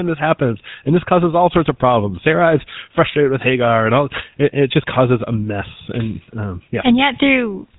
this happens, and this causes all sorts of problems. Sarah is frustrated with Hagar, and all it, it just causes a mess. And um, yeah, and yet through